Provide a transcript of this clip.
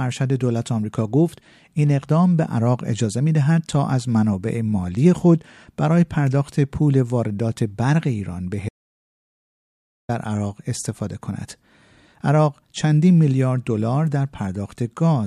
ارشد دولت آمریکا گفت این اقدام به عراق اجازه می دهد تا از منابع مالی خود برای پرداخت پول واردات برق ایران به در عراق استفاده کند. عراق چندین میلیارد دلار در پرداخت گاز